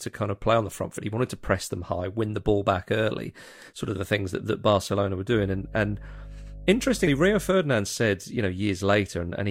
to kind of play on the front foot. He wanted to press them high, win the ball back early, sort of the things that, that Barcelona were doing. And and interestingly, Rio Ferdinand said, you know, years later, and, and